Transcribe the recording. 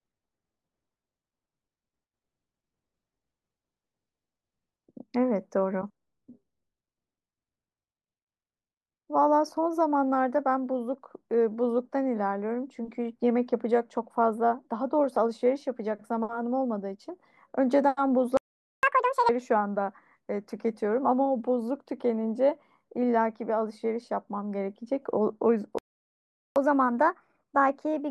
Evet doğru. Valla son zamanlarda ben buzluk e, buzluktan ilerliyorum. Çünkü yemek yapacak çok fazla, daha doğrusu alışveriş yapacak zamanım olmadığı için önceden buzluğa koyduğum şeyleri şu anda e, tüketiyorum. Ama o buzluk tükenince illaki bir alışveriş yapmam gerekecek. O, o, yüz- o zaman da belki bir